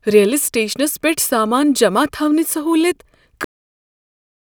ریلہِ سٹیشنس پیٹھ سامان جمع تھونٕچ سہوٗلیت چھےٚ؟